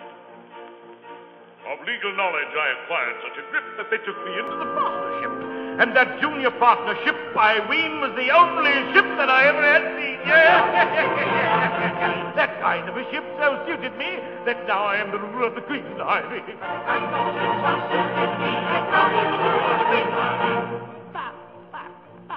Of legal knowledge, I acquired such a grip that they took me into the partnership. And that junior partnership, I ween, was the only ship that I ever had seen. that kind of a ship so suited me that now I am the ruler of the Queen's Navy.